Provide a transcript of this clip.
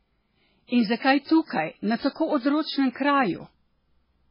In zakaj tukaj, na tako odročnem kraju?